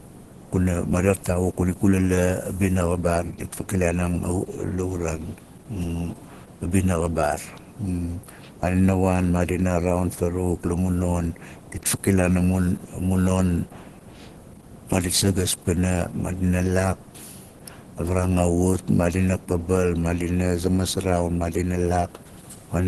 kuna maadir taawut kula bina xabaar dit fakilaan aan a- u la uraan a bina xabaar maadina waan maadina waan raaun farawuk la mun non dit fakilaan a mun a mun non maadit sagas pan. Maadi laak a varaanga a wut maadina kabal maadina at sangas raaun maadinga laak maadina